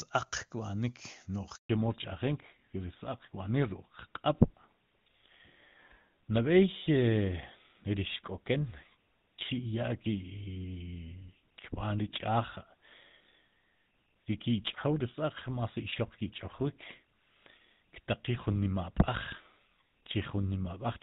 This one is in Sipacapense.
s-aak kb'anik no'j chemo rch'ajik ri s-aak kb'anik ruk'qq'ab' nab'ey ri xk'oken chi'ya' kii kb'aan ri ch'aje ri ki'ch'jay ri s- aaq más ixoq ki'ch'ojwij ktaqiij jun nima ab'aj chij jun nima ab'aj